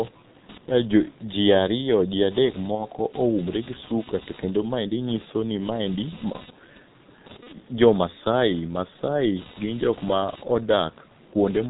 ji ariyo ji adek moko oumore gi suka to kendo mae nyiso ni maendi jo Maasai. Maasai gin jok modak kuonde